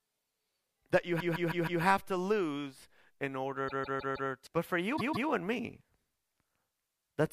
that you have to lose in order to But for you and me, that's